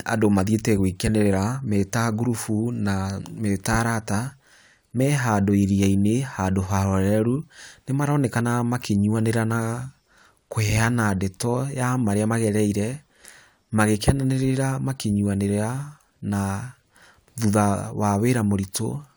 andu mathiĩte gũikenerera me ta ngurubu na me ta arata. Me handũ iria-inĩ, handu ha horeru. Nĩ maronekana makĩnyuanĩra na kũheana ndeto ya marĩa magereire, magĩkenanĩrĩra, makĩnyuanĩrĩra, na thutha wa wĩra mũritũ